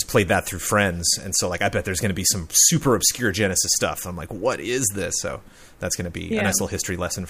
just played that through friends, and so like, I bet there's going to be some super obscure Genesis stuff. I'm like, what is this? So that's going to be yeah. a nice little history lesson